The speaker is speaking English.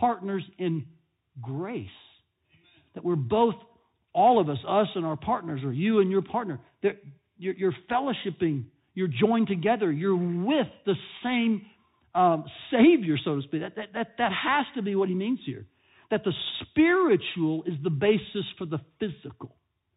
partners in grace. Amen. That we're both, all of us, us and our partners, or you and your partner, that you're, you're fellowshipping, you're joined together, you're with the same um, savior, so to speak. That, that, that, that has to be what he means here. That the spiritual is the basis for the physical.